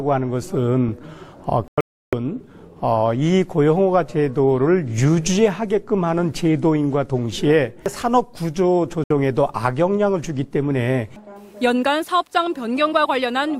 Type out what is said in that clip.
하는 것은 어, 결국은 어, 이 고용허가 제도를 유지하게끔 하는 제도인과 동시에 산업 구조 조정에도 악영향을 주기 때문에 연간 사업장 변경과 관련한